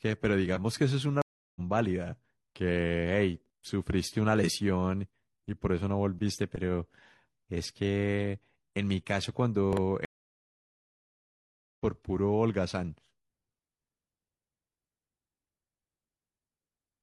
que, pero digamos que eso es una válida, que, hey, sufriste una lesión y por eso no volviste, pero es que en mi caso cuando he por puro holgazán.